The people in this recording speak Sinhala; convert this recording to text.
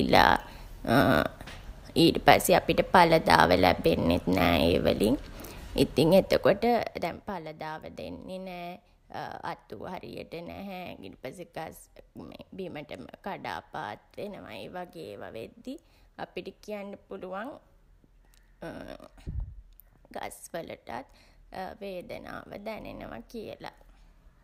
ඊට පස්සේ අපිට ඵලදාව ලැබෙන්නෙත් නෑ ඒ වලින්. ඉතින් එතකොට දැන් ඵලදාව දෙන්නේ නෑ. අතු හරියට නැහැ. ඊට පස්සේ ගස් බිමටම කඩා පාත් වෙනවා. ඒ වගේ ඒවා වෙද්දී අපිට කියන්න පුළුවන් ගස් වලටත් වේදනාව දැනෙනවා කියලා.